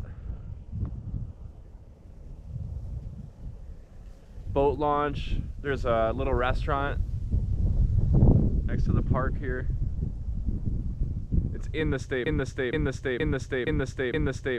Boat launch. There's a little restaurant next to the park here. It's in the state